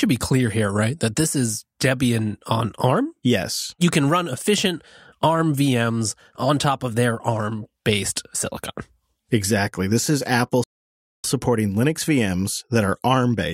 should be clear here, right? That this is Debian on ARM? Yes. You can run efficient ARM VMs on top of their ARM based silicon. Exactly. This is Apple supporting Linux VMs that are ARM